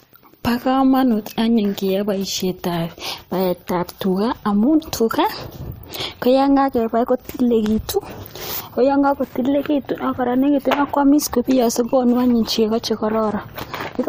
Bo komonut anyun keai boisietab baetab tuga amu tuga koyokakebai kotililekitu koya kakotililekitu ako kora konekit kwamis kobiyongso kookonu anyun chego chekororon